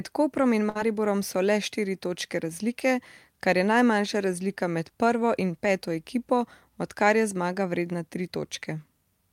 Koprom in Mariborom so le štiri točke razlike, kar je najmanjša razlika med prvo in peto ekipo, odkar je zmaga vredna tri točke.